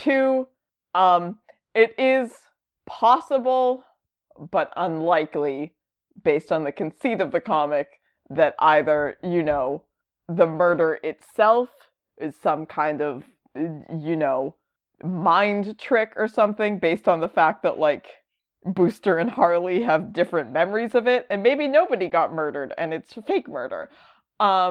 Two, um, it is possible, but unlikely, based on the conceit of the comic, that either, you know, the murder itself is some kind of, you know, mind trick or something based on the fact that, like, Booster and Harley have different memories of it, and maybe nobody got murdered and it's fake murder. Um,